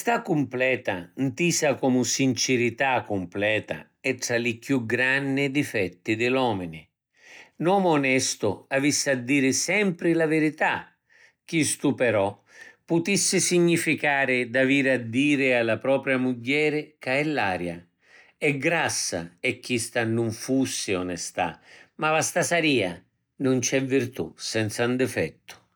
cumpleta ntisa comu sincirità cumpleta è tra li chiù granni difetti di l’omini. ‘N’omu onestu avissi a diri sempri la virità. Chistu però putissi significari d’aviri a diri a la propria mugghieri ca è laria e grassa e chista nun fussi onestà, ma vastasaria. Nun c’è virtù senza ‘n difettu.